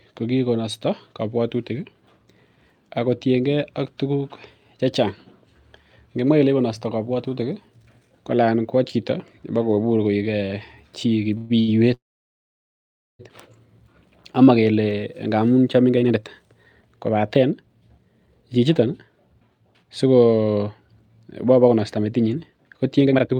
kokikonasta kabuatutik akotienge tuguk chechang. Ngemwa kole kikonasta kabuatutik ih anan kou chito akobur koek kibiiwet amo ngamun chomenge inendet. Kobaten chichiton sikowa bokonasta metit nyin ih kotienge tuguk